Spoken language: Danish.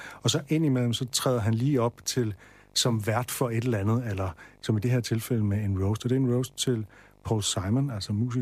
Og så indimellem, så træder han lige op til som vært for et eller andet, eller som i det her tilfælde med en roast. Og det er en roast til Paul Simon, altså musikeren